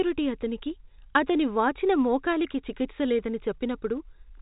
అతనికి, అతని వాచిన మోకాలికి చికిత్స లేదని చెప్పినప్పుడు